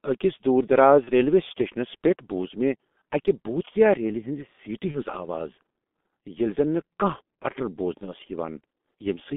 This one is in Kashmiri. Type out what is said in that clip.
اكِس دوٗر دراز ریلوے سٹیشنس پیٹھ ، بوٗز مےٚ اكہِ بوٗتیا ریلہِ ہنزِ سیٹی ہنز آواز ، ییلہِ زن نہ كانہہ پٹٕر بوزنہٕ یوان ٲس ، ییمہِ سۭتۍ